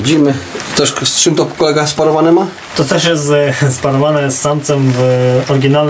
widzimy. Też z czym to kolega sparowane ma? To też jest e, sparowane z samcem w oryginalnym